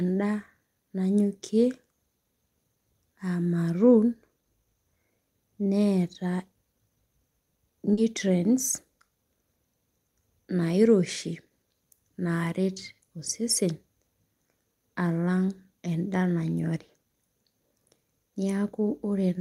eda nanyokie aa maroon neeta nutrients nairoshi naaret osesen alang' eda nanyorii. Neeku ore